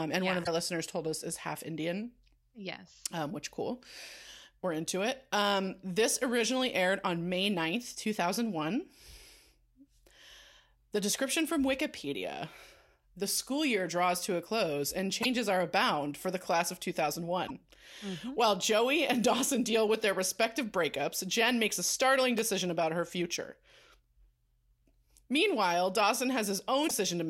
um, and yeah. one of our listeners told us is half Indian. Yes, um, which cool. We're into it. Um, this originally aired on May 9th, 2001. The description from Wikipedia the school year draws to a close and changes are abound for the class of 2001. Mm-hmm. While Joey and Dawson deal with their respective breakups, Jen makes a startling decision about her future. Meanwhile, Dawson has his own decision to